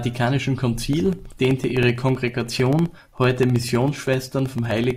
Vatikanischen Konzil dehnte ihre Kongregation, heute „Missionsschwestern vom hl.